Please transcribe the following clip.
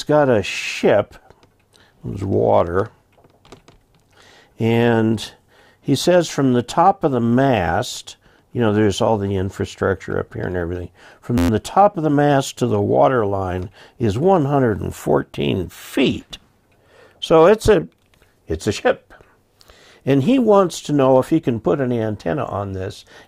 got a ship was water. And he says from the top of the mast, you know, there's all the infrastructure up here and everything. From the top of the mast to the water line is 114 feet. So it's a, it's a ship. And he wants to know if he can put an antenna on this